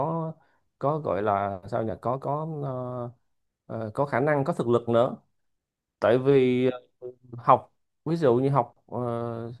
có có gọi là sao nhỉ có có ờ, ờ, có khả năng có thực lực nữa tại vì ờ, học ví dụ như học uh,